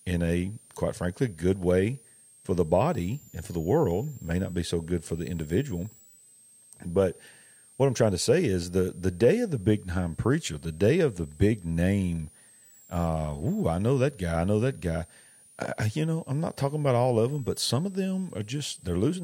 in a quite frankly good way for the body and for the world, may not be so good for the individual. But what I'm trying to say is the the day of the big time preacher, the day of the big name. Uh, ooh, I know that guy. I know that guy. I, you know, I'm not talking about all of them, but some of them are just they're losing